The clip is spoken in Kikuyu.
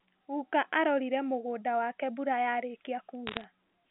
Guka arorire mũgunda wake mbura yarĩkia kura.